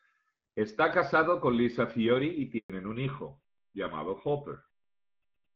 Está casado con Lisa Fiori y tienen un hijo, llamado Hopper.